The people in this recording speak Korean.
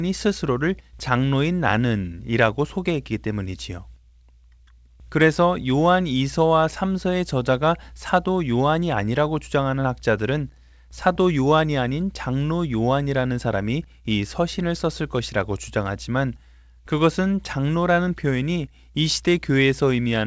스스로를 장로인 나는이라고 소개했기 때문이지요. 그래서 요한 2서와 3서의 저자가 사도 요한이 아니라고 주장하는 학자들은 사도 요한이 아닌 장로 요한이라는 사람이 이 서신을 썼을 것이라고 주장하지만 그것은 장로라는 표현이 이 시대 교회에서 의미하는